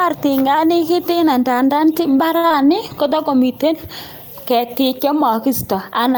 mbaar tinganikiten ngandan mbarani kotakomiten ketik chemokisto anan